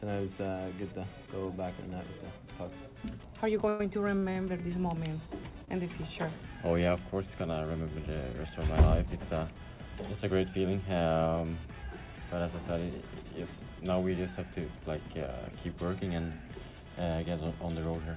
tonight was uh, good to go back in that with the pucks. How are you going to remember this moment? in the future? Oh yeah, of course, it's gonna remember the rest of my life. It's a, it's a great feeling. Um, but as I said, yes, now we just have to like uh, keep working and uh, get on, on, the road here.